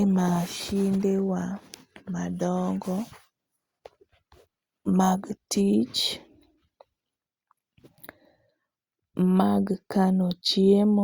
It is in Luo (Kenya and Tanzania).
masindewa madongo mag tich, mag kano chiemo,